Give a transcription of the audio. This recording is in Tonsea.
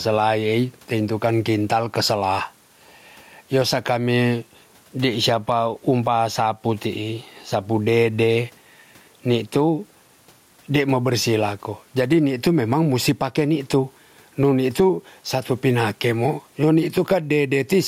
ngeselai yei teintukan kintal kesela. yo se kami dei syapa um pa sapu ti'i sapu dede nitu dei mo bersi lako. jadi nitu memang musi pake nitu nun nitu satu pinakemo yo nitu kan dede ti